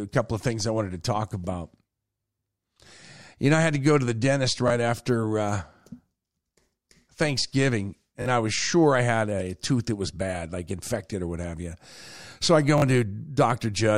couple of things I wanted to talk about, you know, I had to go to the dentist right after uh, Thanksgiving, and I was sure I had a tooth that was bad, like infected or what have you. So I go into Dr. Judd,